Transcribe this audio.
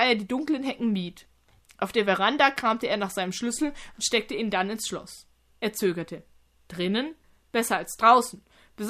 er die dunklen Hecken mied. Auf der Veranda kramte er nach seinem Schlüssel und steckte ihn dann ins Schloss. Er zögerte. Drinnen? Besser als draußen,